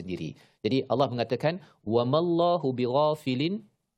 sendiri. Jadi Allah mengatakan wamallahu bighafilin